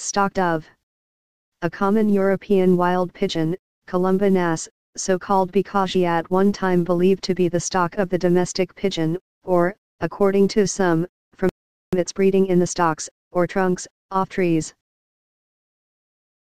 Stock dove. A common European wild pigeon, Columba oenas, so called because she at one time believed to be the stock of the domestic pigeon, or, according to some, from its breeding in the stocks or trunks, off trees.